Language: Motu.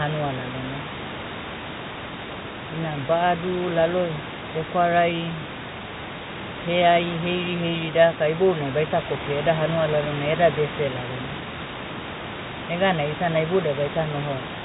hanua lalonai. Ina badu laloh- hekwarai, heai heiri heiri daka ibounai baita kokea eda hanua lalonai eda bese lalonai. Neganai itana iboudai baita noho,